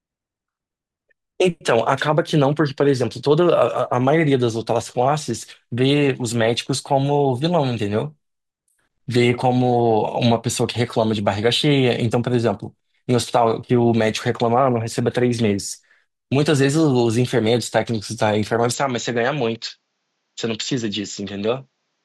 Então, acaba que não, porque, por exemplo, toda a, a- a maioria das outras classes vê os médicos como vilão, entendeu? Vê como uma pessoa que reclama de barriga cheia. Então, por exemplo, em hospital que o médico reclama, ah, não receba três meses. Muitas vezes os enfermeiros, técnicos da enfermagem, ah, mas você ganha muito. Você não precisa disso, entendeu?